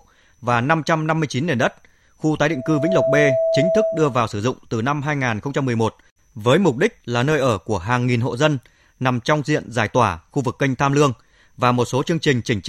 và 559 nền đất, khu tái định cư Vĩnh Lộc B chính thức đưa vào sử dụng từ năm 2011 với mục đích là nơi ở của hàng nghìn hộ dân nằm trong diện giải tỏa khu vực kênh Tham Lương và một số chương trình chỉnh